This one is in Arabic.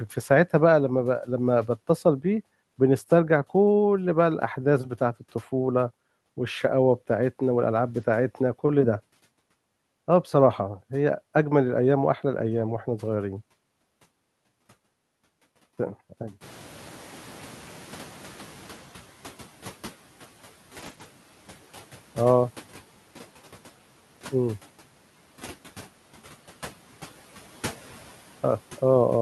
في ساعتها بقى لما بقى لما بتصل بيه بنسترجع كل بقى الاحداث بتاعة الطفولة والشقاوة بتاعتنا والالعاب بتاعتنا كل ده اه بصراحة هي اجمل الايام واحلى الايام واحنا صغيرين اه امم اه اه